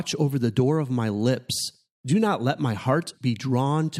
over the door of my lips. Do not let my heart be drawn to